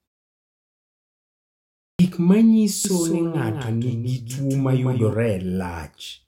Gik manyiso ni ng'ato nigi tuwo mayudore e lach